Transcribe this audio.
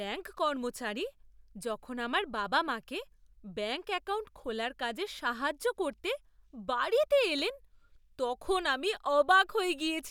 bank কর্মচারী যখন আমার বাবা মাকে ব্যাঙ্ক অ্যাকাউন্ট খোলার কাজে সাহায্য করতে বাড়িতে এলেন, তখন আমি অবাক হয়ে